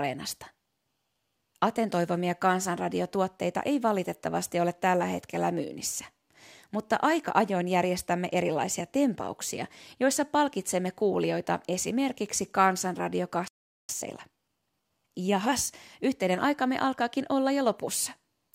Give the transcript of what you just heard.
Areenasta. Aten kansanradiotuotteita ei valitettavasti ole tällä hetkellä myynnissä mutta aika ajoin järjestämme erilaisia tempauksia, joissa palkitsemme kuulijoita esimerkiksi kansanradiokasseilla. Jahas, yhteinen aikamme alkaakin olla jo lopussa.